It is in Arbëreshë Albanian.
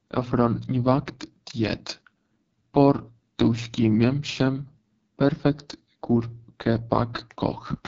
ofron një vakt të lehtë, por të ushqyeshëm, perfekt kur ke pak kohë.